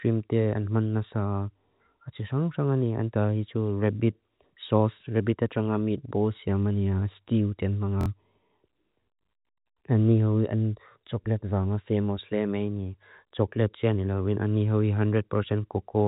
Shrimp tia and manna sa. Tis rang rang ania anta hitu rabbit sauce. Rabbit te tranga meatball siap mania. Stew tian manga. Ani hau an chocolate vanga famous liam hini. Chocolate tia nila win. Ani hau hi 100% cocoa.